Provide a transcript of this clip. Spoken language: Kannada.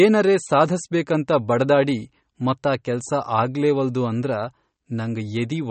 ಏನರೆ ಸಾಧಸ್ಬೇಕಂತ ಬಡದಾಡಿ ಮತ್ ಆ ಕೆಲ್ಸ ಆಗ್ಲೇವಲ್ದು ಅಂದ್ರ ನಂಗ್